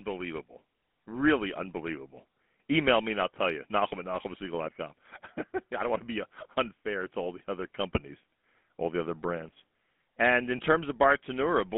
unbelievable. Really unbelievable. Email me and I'll tell you. Nachum at NachumSegal.com. I don't want to be unfair to all the other companies, all the other brands. And in terms of Bartenura,